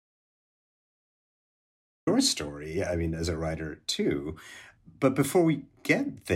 Danner's your story, I mean, as a writer too. But before we get